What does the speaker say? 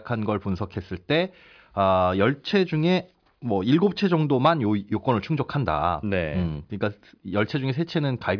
계약한 걸 분석했을 때 아, 10채 중에 뭐7채 정도만 요 요건을 충족한다. 네. 음, 그러니까 열 채 중에 세 채는 가입이